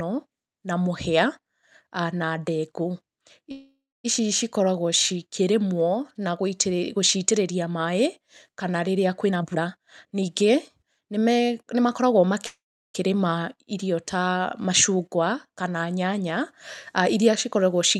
na mũhĩa, na ndengũ. Ici cikoragwo cikĩrĩmwo na gũcitĩrĩria maaĩ kana rĩrĩa kwĩna mbura. Ningĩ, nĩ makoragwo makĩrĩma irio ta macungwa, kana nyanya iria cikoragwo